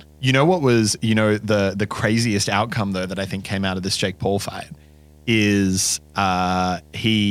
You know what was you know the the craziest outcome though that I think came out of this Jake Paul fight is uh, he